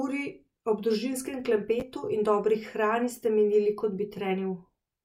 uri ob družinskem klepetu in dobri hrani sta minili, kot bi trenil.